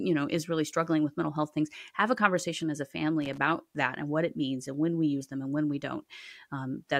you know, is really struggling with mental health things, have a conversation as a family about that and what it means and when we use them and when we don't. Um, that